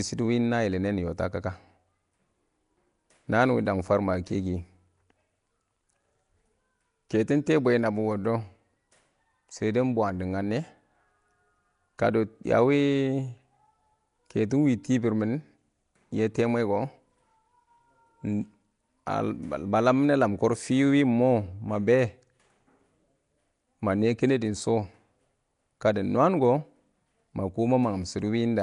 shɪdɔ ɪng na yɪlɪn nɛ nɪ yɔ tɔ a kaka. Naan wɪ dang farmɛ a kɛ kɪ, kɛtɔn tɛɛbwɛ na bɪ wɔddɔ, shɛdɛ ɪng bwaan dɪ ngannɛ, kadɪ a wɪ kɛtɔ wɪ tibir mɪn yɛ tɛɛmwe kɔ, ba lam minɛ lam kɔrfɪ wɪ ɪng mɔ ma be ma nɛ kɛnɛdɪ shɔ, kadi nwaan kɔ, ma kɔ ma mangɪm shɪdɔ wɪ